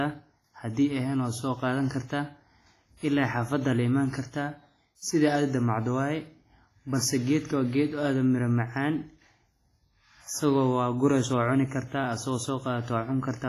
haddii aheyn oo soo qadan kartaa ilaa xafada limaan kartaa side aad u damacdo waayeen balse geedka waa geed aad u miro macaan. Sababi waa gurayso cuni kartaa asoo soo qaadato cun kartaa